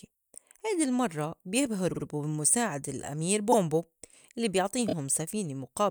هيدي المرّة بيهربو بي مُساعدة الأمير بومبو لّي بيعطيهن سفينة مُقابل